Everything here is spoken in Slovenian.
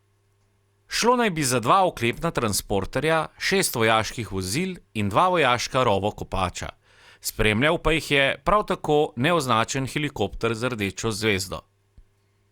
Šlo naj bi za dva oklepna transporterja, šest vojaških vozil in dva vojaška rovokopača, spremljal pa jih je prav tako neoznačen helikopter z rdečo zvezdo.